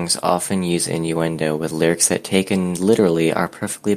often use innuendo, with lyrics that taken literally are perfectly